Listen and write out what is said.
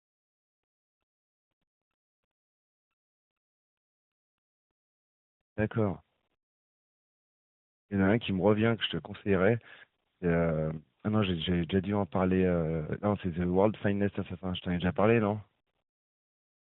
D'accord. Il y en a un qui me revient que je te conseillerais. c'est, euh, Ah non j'ai j'ai déjà dû en parler. euh, Non c'est The World Finest Assassin. Je t'en ai déjà parlé non?